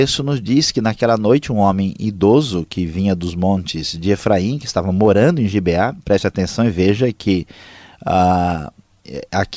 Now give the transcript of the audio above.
texto nos diz que naquela noite um homem idoso que vinha dos montes de Efraim, que estava morando em Gibeá, preste atenção e veja que ah, aqui